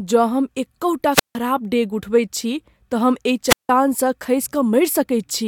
जँ हम एकहुँटा खराब डेग उठबैत छी तँ हम एहि चट्टानसँ खसि कऽ मरि सकैत छी।